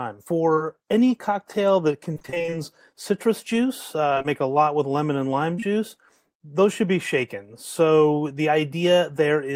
time. For any cocktail that contains citrus juice, uh, I make a lot with lemon and lime juice, those should be shaken. So the idea there